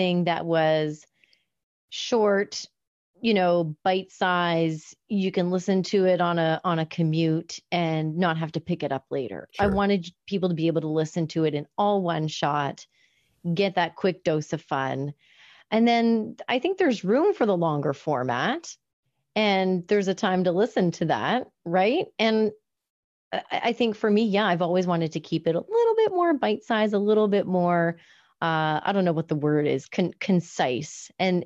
that was short, you know, bite size. You can listen to it on a, on a commute and not have to pick it up later. Sure. I wanted people to be able to listen to it in all one shot, get that quick dose of fun. And then I think there's room for the longer format and there's a time to listen to that right and I, think for me yeah i've always wanted to keep it a little bit more bite size a little bit more uh, i don't know what the word is con- concise and